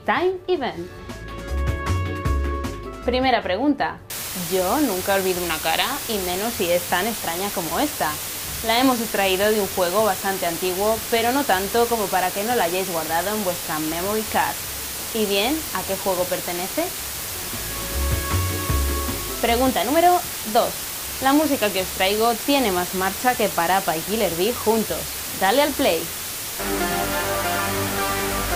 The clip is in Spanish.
Time Event. Primera pregunta. Yo nunca olvido una cara y menos si es tan extraña como esta. La hemos extraído de un juego bastante antiguo, pero no tanto como para que no la hayáis guardado en vuestra memory card. ¿Y bien? ¿A qué juego pertenece? Pregunta número 2. La música que os traigo tiene más marcha que Parapa y Killer Bee juntos. Dale al play.